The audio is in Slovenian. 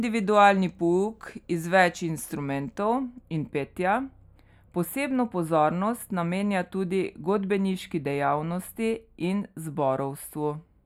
individualni pouk iz več instrumentov in petja, posebno pozornost namenja tudi godbeniški dejavnosti in zborovstvu.